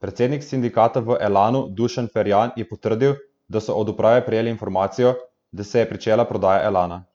Predsednik sindikata v Elanu Dušan Ferjan je potrdil, da so od uprave prejeli informacijo, da se je pričela prodaja Elana.